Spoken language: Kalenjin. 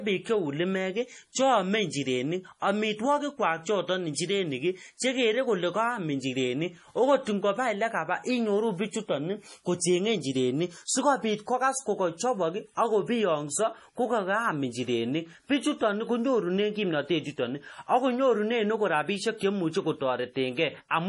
biik cheu limek ii cheome nchirenik amitwokik kwak choton nchirenik chekere kole kaam nchireni okot ngopaa elekapa inyorun bichuton ii kochengee nchirenik sikopit kokas kokochopok ii akkopiongso kokukaam nchirenik bichutoni konyoruunen kimnatet yutoni ak konyoru nen agot rapishek chemuche kotoretengee amun